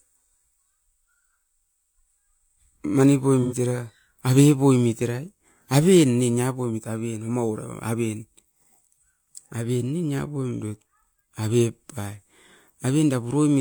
ave poimit era aven ne nia poimit, aven era puroimit